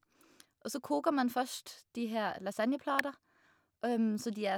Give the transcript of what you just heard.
Og så koker man først de her lasagneplater så de er